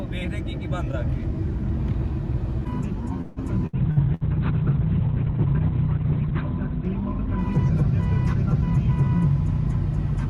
ਵੇਖਦੇ ਕੀ ਕੀ ਬਣਦਾ ਅੱਗੇ